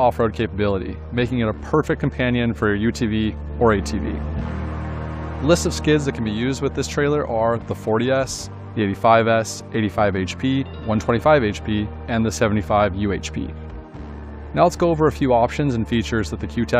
off-road capability, making it a perfect companion for your UTV or ATV. The list of skids that can be used with this trailer are the 40S, the 85S, 85 HP, 125 HP, and the 75 UHP. Now let's go over a few options and features that the QTAC